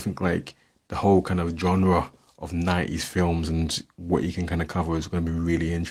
think like the whole kind of genre of 90s films and what you can kind of cover is going to be really